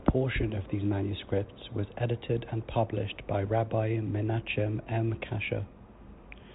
portion of these manuscripts was edited and published by Rabbi Menachem M. Kasher.